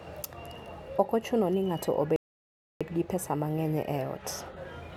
Ok ochuno ni ng'ato obed gi pesa mang'eny e ot.